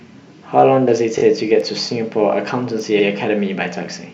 How Long Does IT Take to get to Singapore Accountancy Academy By Taxi